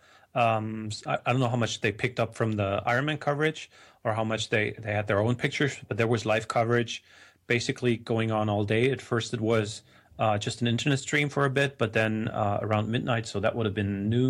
Um, I, I, don't know how much they picked up from the Ironman coverage or how much they, they had their own pictures, but there was live coverage basically going on all day. At first, it was uh, just an internet stream for a bit, but then uh, around midnight, so that would have been